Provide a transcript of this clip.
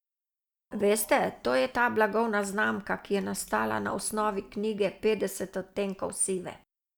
Veste, to je ta blagovna znamka, ki je nastala na osnovi knjige Petdeset odtenkov sive.